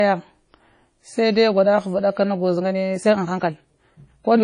sai dai gwaɗa həva ɗakana gozo ŋgane sai janhakle ko nuwe